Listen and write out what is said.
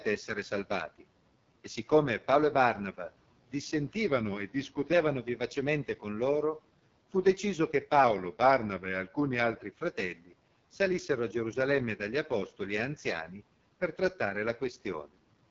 essere salvati. E siccome Paolo e Barnaba dissentivano e discutevano vivacemente con loro, fu deciso che Paolo, Barnaba e alcuni altri fratelli salissero a Gerusalemme dagli apostoli e anziani per trattare la questione.